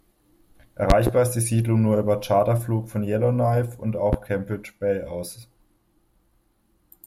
Erreichbar ist die Siedlung nur über Charterflug von Yellowknife und auch Cambridge Bay aus.